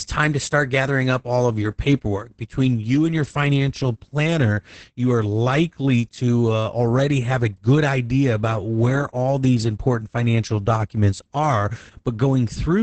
time to start gathering up all of your paperwork. Between you and your financial planner, you are likely to uh, already have a good idea about where all these important financial documents are, but going through